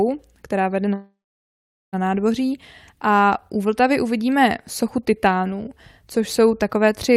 která vede na nádvoří a u Vltavy uvidíme sochu titánů, což jsou takové tři